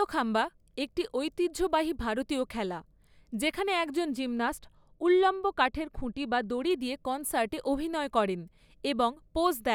মল্লখাম্বা একটি ঐতিহ্যবাহী ভারতীয় খেলা যেখানে একজন জিমন্যাস্ট উল্লম্ব কাঠের খুঁটি বা দড়ি দিয়ে কনসার্টে অভিনয় করেন এবং পোজ